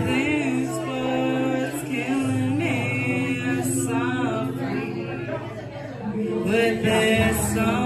his words. Can the miss softly with their song?